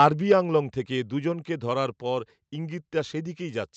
কার্বি, আংলং থেকে দুজনকে ধরার পর, ইঙ্গিতটা, সে দিকেই যাচ্ছে